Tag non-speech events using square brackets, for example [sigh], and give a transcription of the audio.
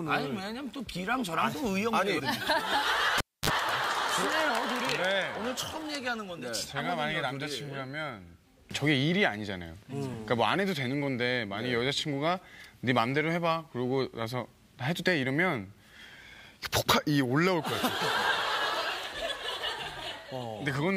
아니 왜냐면 또 B랑 저랑 또 의형제거든요 [laughs] 그래요 둘이 그 오늘 처음 얘기하는 건데 네. 제가 만약에 남자친구라면 저게 일이 아니잖아요 음. 그러니까 뭐 안 해도 되는 건데 만약에 네. 여자친구가 네 맘대로 해봐 그러고 나서 해도 돼 이러면 폭발 이 올라올 것 같아요 [laughs] 어. 근데 그거는